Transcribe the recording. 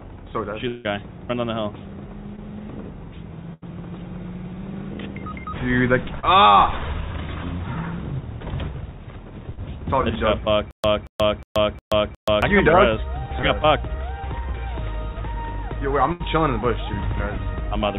so dead. Shooting guy. Run down the hill. Dude, like, ah! It's all I you, Doug. Fuck I you, Doug. I got fucked. Yo, wait, I'm chilling in the bush, dude, guys. I'm about to